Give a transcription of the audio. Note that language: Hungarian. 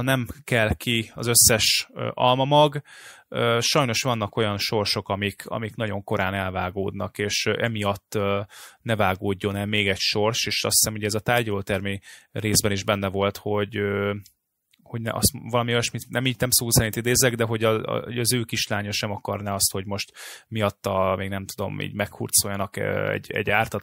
nem kell ki az összes alma mag, sajnos vannak olyan sorsok, amik, amik nagyon korán elvágódnak, és emiatt ne vágódjon el még egy sors, és azt hiszem, hogy ez a tárgyalótermi részben is benne volt, hogy hogy ne, azt, valami olyasmit, nem így nem szó szerint idézek, de hogy a, a, az ő kislánya sem akarná azt, hogy most miatta, még nem tudom, így meghurcoljanak egy, egy ártatlan